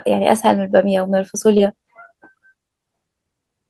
يعني اسهل من البامية ومن الفاصوليا